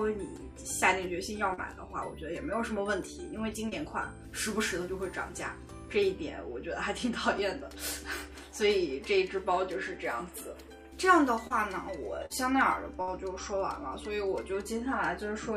你下定决心要买的话，我觉得也没有什么问题，因为经典款时不时的就会涨价，这一点我觉得还挺讨厌的。所以这一只包就是这样子。这样的话呢，我香奈儿的包就说完了，所以我就接下来就是说